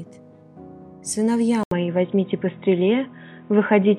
– «Сыновья мои, возьмите по стреле, выходите в чисто поле и